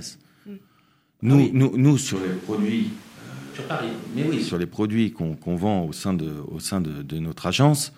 baisse. Nous, sur les produits. Euh, sur Paris. Euh, mais oui, sur les produits qu'on vend au sein, de, au sein de, notre agence,